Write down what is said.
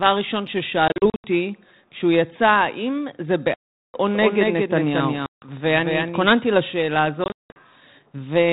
הראשון ששאלו אותי כשהוא יצא, האם זה בעד או נגד נתניהו? ואני התכוננתי לשאלה הזאת,